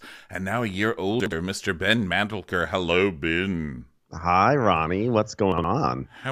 and now a year older, Mr. Ben Mandelker. Hello, Ben. Hi, Ronnie. What's going on? How